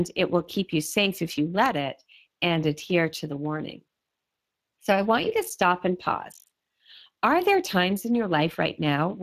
it will keep you safe if you let it and adhere to the warning. So, I want you to stop and pause. Are there times in your life right now where